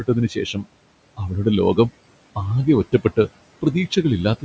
ശേഷം അവളുടെ ലോകം ആകെ ഒറ്റപ്പെട്ട് പ്രതീക്ഷകളില്ലാത്തതായി.